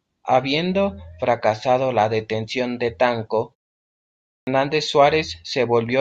Habiendo fracasado la detención de Tanco, Fernández Suárez se volvió